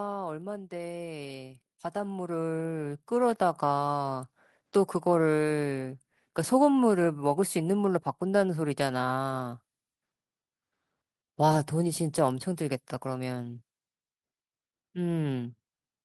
얼만데 바닷물을 끌어다가 또 그거를 그러니까 소금물을 먹을 수 있는 물로 바꾼다는 소리잖아. 와, 돈이 진짜 엄청 들겠다, 그러면. 음,